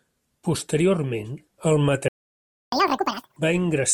Posteriorment, el material recuperat va ingressar